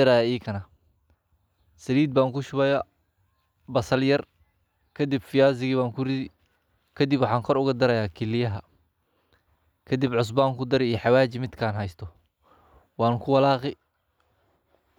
jarjaraya salid ayan kushubi kadib cusbo iyo xawaji ayan kudaraya kadib waqti